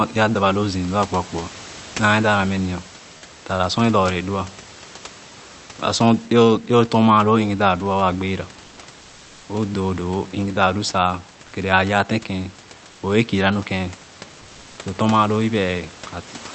a da ba loo zii lu akpo akpo naa dap naa mɛ nua tatah sor ye lorle eelua taah sor ee oh ee ton maa loo ɛn ghe daa lua waa gbee ra o doo doo wo ɛnghe daa lu sa kɛrɛ a yaa tènkèn o wɛɛ kiira ni kèn o ton maa loo yebe ēēh